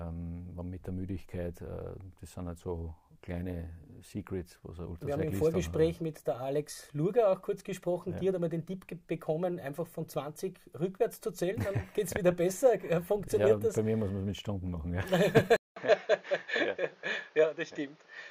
ähm, mit der Müdigkeit. Äh, das sind halt so kleine Secrets, was er ultra Wir haben im Vorgespräch hat. mit der Alex Lurger auch kurz gesprochen. Ja. Die hat einmal den Tipp bekommen, einfach von 20 rückwärts zu zählen, dann geht es wieder besser. Äh, funktioniert ja, das? Bei mir muss man es mit Stunden machen. Ja, ja. ja das stimmt.